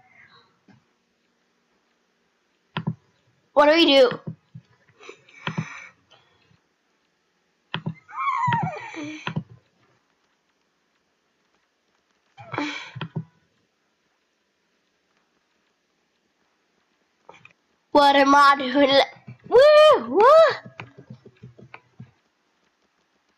What do we do? Okay. What a mod who Woo! Woo!